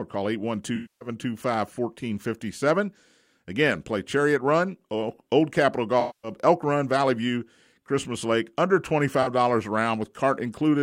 or call 812 725 1457. Again, play Chariot Run, Old Capitol Golf Elk Run, Valley View, Christmas Lake under $25 a round with cart included.